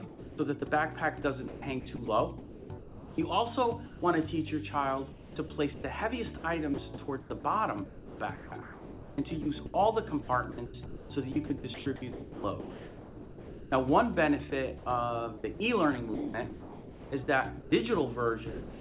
so that the backpack doesn't hang too low. You also want to teach your child to place the heaviest items towards the bottom of the backpack and to use all the compartments so that you can distribute the load. Now, one benefit of the e-learning movement is that digital versions